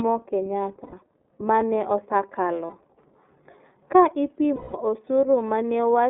Kentatta ma ne osekalo. Ka ipimo osuru mane